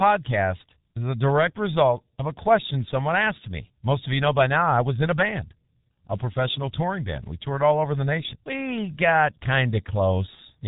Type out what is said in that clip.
podcast is a direct result of a question someone asked me. Most of you know by now I was in a band a professional touring band. We toured all over the nation. We got kind of close, you